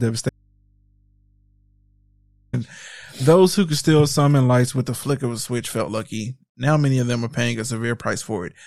devastated those who could still summon lights with the flick of a switch felt lucky. Now many of them are paying a severe price for it.